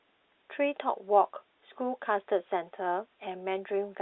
TreeTop Walk School Cluster Centre and Mandarin